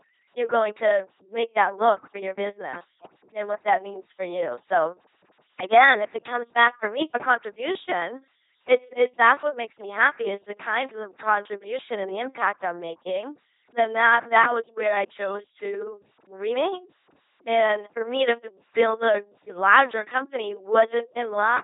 you're going to make that look for your business and what that means for you. So again, if it comes back for me for contribution, it's it's that's what makes me happy is the kinds of contribution and the impact I'm making. Then that that was where I chose to remain. Mm-hmm. And for me to b- build a larger company wasn't in li-